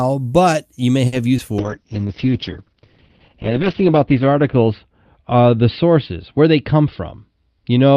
but you may have use for it in the future. And the best thing about these articles are the sources, where they come from. You